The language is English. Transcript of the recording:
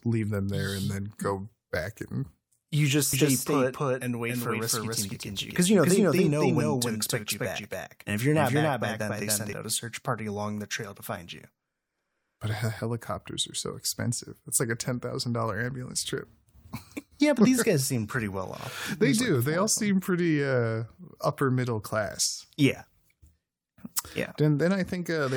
leave them there and then go back and you just stay put and wait for a rescue team to get you because you know they they know when to expect you back. And if you're not back by then, they send out a search party along the trail to find you. But helicopters are so expensive. It's like a ten thousand dollar ambulance trip. yeah, but these guys seem pretty well off. They There's do. Like they all seem pretty uh, upper middle class. Yeah. Yeah. Then then I think uh, they